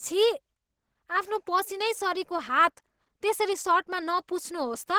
छिः। आफ्नो पसिनैसरिको हात त्यसरी सर्टमा नपुछ्नुहोस् त।